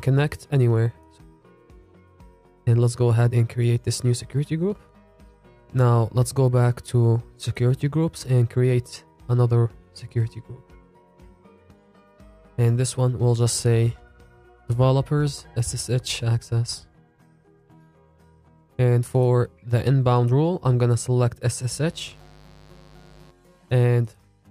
connect anywhere and let's go ahead and create this new security group now let's go back to security groups and create another security group and this one will just say developers ssh access and for the inbound rule i'm gonna select ssh and